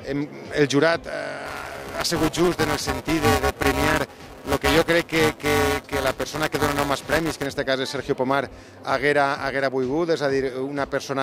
hem, el jurat eh, ha sigut just en el sentit de, de premiar el que jo crec que, que, que la persona que dona nom als premis, que en aquest cas és Sergio Pomar, haguera, haguera volgut, és a dir, una persona